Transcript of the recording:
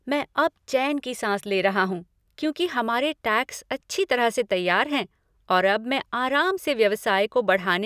मैं अब चैन की साँस ले रहा हूँ क्योंकि हमारे टैक्स अच्छी तरह से तैयार हैं और अब मैं आराम से व्यवसाय को बढ़ाने